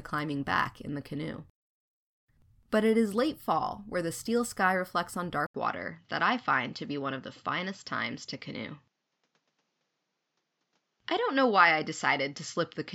climbing back in the canoe. But it is late fall, where the steel sky reflects on dark water, that I find to be one of the finest times to canoe. I don't know why I decided to slip the